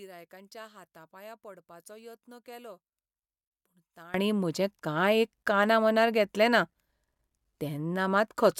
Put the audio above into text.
गिरायकांच्या हातापांयां पडपाचो यत्न केलो. पूण तांणी म्हजें कांय एक कानामनार घेतलें ना, तेन्ना मात खचलों